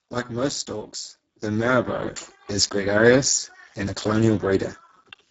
Like most storks, the marabou is gregarious and a colonial breeder.